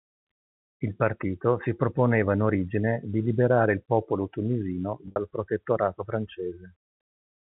Il partito si proponeva in origine di liberare il popolo tunisino dal protettorato francese.